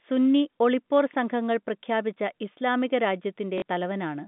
സുന്നി ഒളിപ്പോർ സംഘങ്ങൾ പ്രഖ്യാപിച്ച ഇസ്ലാമിക രാജ്യത്തിൻറെ തലവനാണ്